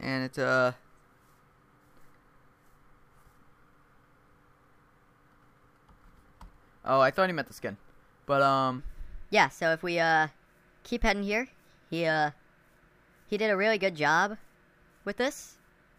and it's uh Oh, I thought he meant the skin. But um yeah, so if we uh keep heading here. He uh he did a really good job with this